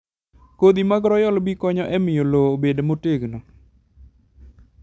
Kodhi mar Royal bee konyo e miyo lowo obed motegno.